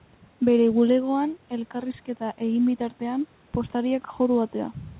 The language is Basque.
Bere bulegoan elkarrizketa egin bitartean, postariak jo du atea.